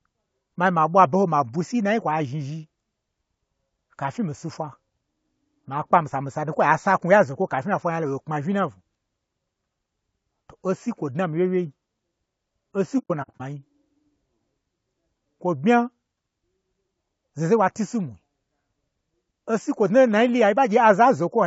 mai ma ɓwa bahoma bwusi na yi kwa zhni zhi, kafi mii si fwa, ma kpa miisa, ami-isa nu kwoi ha saknwu ya n zokwo kafi, afwa nya ɓalo ɓai kpana uyin na unwu to osi n napmai, kwo bmya zaho zahoyi watwu si mwui, osi kwa dnalo n nayi lu ya, yi ɓa gye aza, ha gye